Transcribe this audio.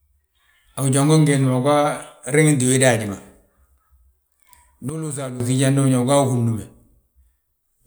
a gijongon giindi ma uga riŋinti wéda haji ma. Ndu uluusi alúŧi njandi unyaa, ugaa wi hundume.